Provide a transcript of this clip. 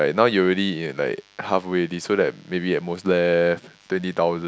right now you already in like halfway already so that maybe at most left twenty thousand